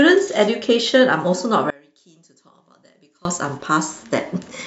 students education I'm also not very keen to talk about that cause I'm past that